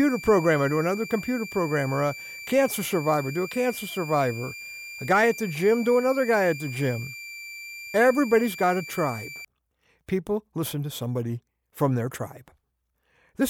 programmer to another computer programmer. A cancer survivor to a cancer survivor. A guy at the gym to another guy at the gym. Everybody's got a tribe. People listen to somebody from their tribe. This